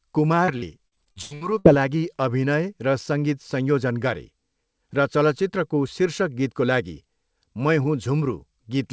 कुमारले झुम्रुका लागि अभिनय र सङ्गीत संयोजन गरे, र चलचित्रको शीर्षक गीतको लागि मैं हूं झुम्रू गीत